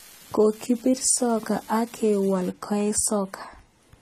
Kokibir soccer ak ke wol koek soka